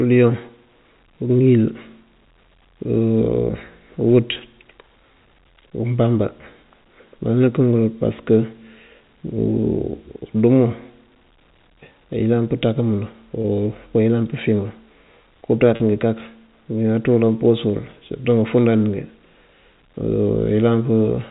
uliyoŋ, uŋil, uwúţ, umbambaŋ. Malënk ngël pasëk undumu ayëlan pënţankëbinú, ayëlan pëfíŋu. Ngënko pënţaţ ngí kak mëwínaţ wël amëmpos wël surëtú ngëfundand ngí ayëlan